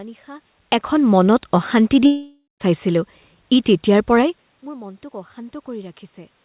নিশা এখন মনত অশান্তি চাইছিলো ই তেতিয়াৰ পৰাই মোৰ মনটোক অশান্ত কৰি ৰাখিছে।